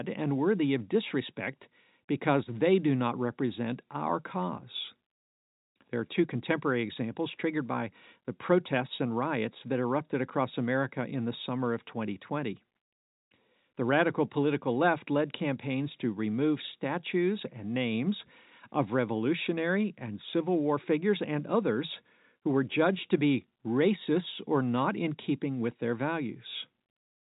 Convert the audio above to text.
and worthy of disrespect because they do not represent our cause. There are two contemporary examples triggered by the protests and riots that erupted across America in the summer of 2020. The radical political left led campaigns to remove statues and names of revolutionary and Civil War figures and others who were judged to be racists or not in keeping with their values.